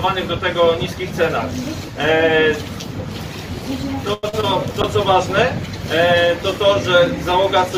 do tego niskich cenach. to, co, to, co ważne, to to, że załoga